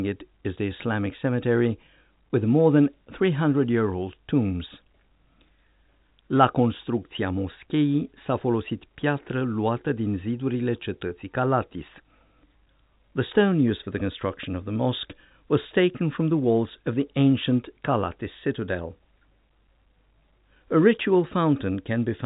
it is the Islamic cemetery with more than 300 year old tombs. La construcția moscheii s-a folosit piatră luată din zidurile cetății Calatis. The stone used for the construction of the mosque was taken from the walls of the ancient Calatis citadel. A ritual fountain can be